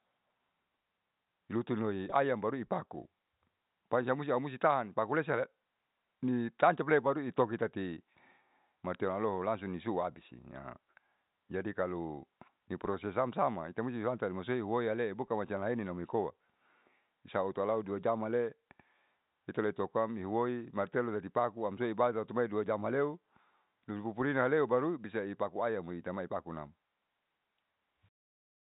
lutunloi ayan baru i paku pas siam musti au musti tahan paku lesa ni tancaple baru i toki tati marteluamloho langsung nisu'u abisi jadi kalu ni prosesam sama ha itamusti lancarimasehu hoiale mukamacam laenin amoikoa saoloto alau dua jam ale hituletuaukam nihoui martelu ledipakuam soibaja untung bae dua jam haleu tulupupurina baru bisa i paku ayam amoitamai i pakunam.